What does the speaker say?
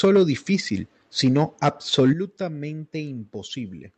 solo difícil, sino absolutamente imposible".